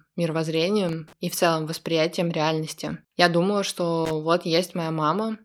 мировоззрением и в целом восприятием реальности. Я думала, что вот есть моя мама,